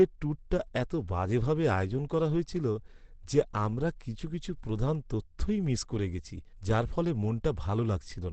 ট্যুরটা এতো বাজেভাবে আয়োজন করা হয়েছিল যে আমরা কিছু কিছু প্রধান তথ্যই মিস করে গেছি, যার ফলে মনটা ভালো লাগছিল